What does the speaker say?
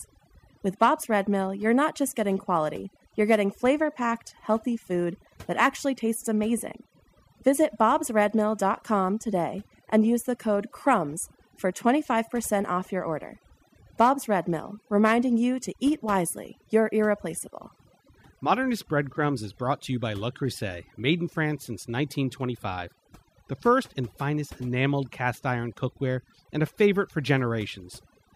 With Bob's Red Mill, you're not just getting quality – you're getting flavor packed, healthy food that actually tastes amazing. Visit bobsredmill.com today and use the code CRUMBS for 25% off your order. Bob's Red Mill, reminding you to eat wisely. You're irreplaceable. Modernist Breadcrumbs is brought to you by Le Creuset, made in France since 1925. The first and finest enameled cast iron cookware and a favorite for generations.